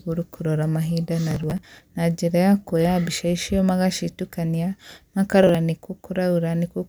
igũrũ kũrora mahinda narua na njĩra ya kuoya mbica icio magacitukania makarora nĩkũ kũraura, nĩkũ